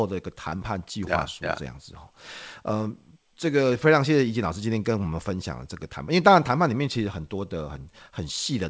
的一个谈判计划书这样子哈？嗯，这个非常谢谢怡杰老师今天跟我们分享这个谈判，因为当然谈判里面其实很多的很很细的